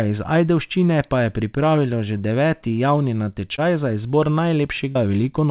iz Ajdovščine pa je pripravilo že deveti javni natečaj za izbor najlepšega velikonočnega